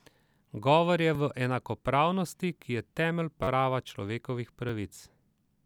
Govor je o enakopravnosti, ki je temelj prava človekovih pravic.